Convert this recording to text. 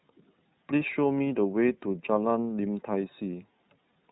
please show me the way to Jalan Lim Tai See